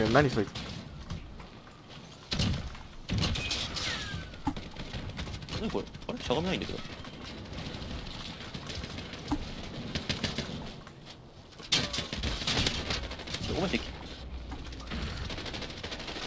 よ何そいつ何これあれしゃがめないんだけどごめん